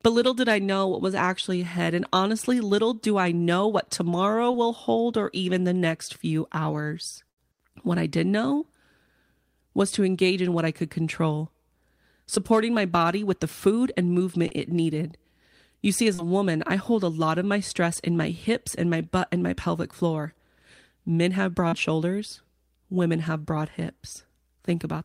But little did I know what was actually ahead, and honestly, little do I know what tomorrow will hold or even the next few hours. What I did know was to engage in what I could control, supporting my body with the food and movement it needed. You see, as a woman, I hold a lot of my stress in my hips and my butt and my pelvic floor. Men have broad shoulders, women have broad hips. Think about